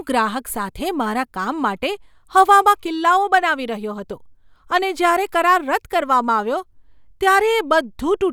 ગ્રાહક સાથે મારા કામ માટે હવામાં કિલ્લાઓ બનાવી રહ્યો હતો અને જ્યારે કરાર રદ કરવામાં આવ્યો, ત્યારે તે બધું